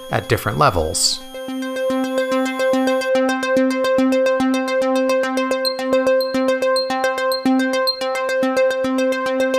at different levels.